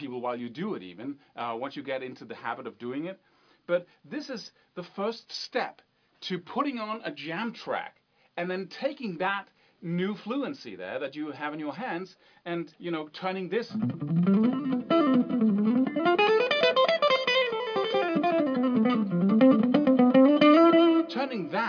people while you do it even uh, once you get into the habit of doing it but this is the first step to putting on a jam track and then taking that new fluency there that you have in your hands and you know turning this turning that